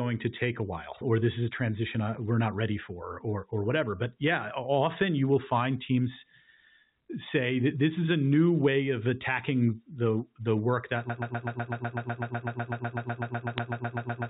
going to take a while or this is a transition uh, we're not ready for or or whatever. But yeah, often you will find teams say that this is a new way of attacking the the work that